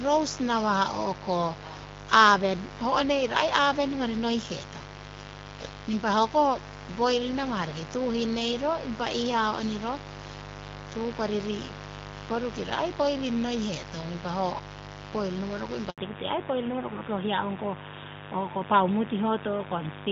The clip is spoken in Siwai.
Roast ngawha aweni ho'neiro aweni kori noihetong ho poiring nawah roki tuu hiniheiro impa iihaa ho'niro tuu kori rii' porukiro poiring noihetong poiri noworoku, impa tikite poir noworoku ongkoh hiya pau mutihotokong